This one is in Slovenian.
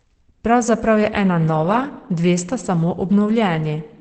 Pravzaprav je ena nova, dve sta samo obnovljeni.